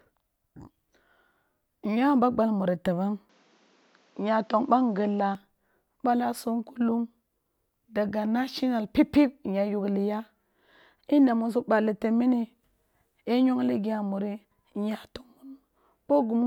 nyaba gbal muri tebam nya tong ba ngella ba lasum kulung daga naashinal pippip nya yugli ya, nda musu balli teb mini ya yongli gi a muno nya tong wun, bog imu